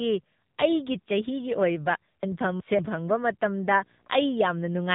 ꯑꯩꯒꯤ ꯆꯍꯤꯒꯤ ꯑꯣꯏꯕ ꯁꯦꯟꯐꯝ ꯐꯪꯕ ꯃꯇꯝꯗ ꯑꯩ ꯌꯥꯝꯅ